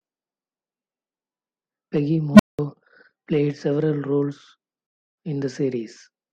Peggy Mondo played several roles in the series.